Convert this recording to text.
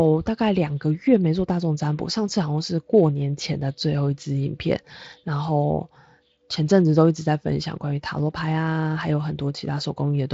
有大概两个月没做大众占卜，上次好像是过年前的最后一支影片，然后。前阵子都一直在分享关于塔罗牌啊，还有很多其他手工艺的